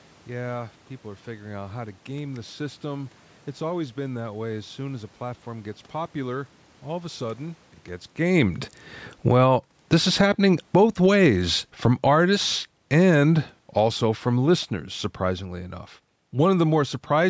Yeah, people are figuring out how to game the system. It's always been that way. As soon as a platform gets popular, all of a sudden it gets gamed. Well, this is happening both ways from artists and also from listeners, surprisingly enough. One of the more surprising